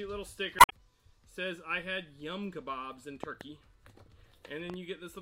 little sticker. It says, I had yum kebabs in Turkey. And then you get this